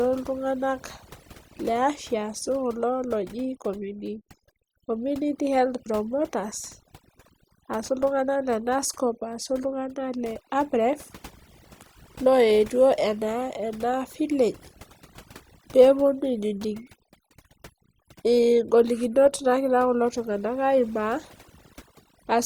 iltunganak leafya ashu kulo loji community health promoters, ashu iltunganak lenscofa ashu iltungak leamref loetuo ena enavillage peponu aining ingolikinot nagira kulo tunganak aimaa ashu